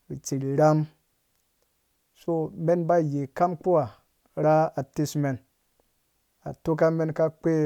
tser rham so men bai yei kam kpuwa ra tɛsumen a tokamen ka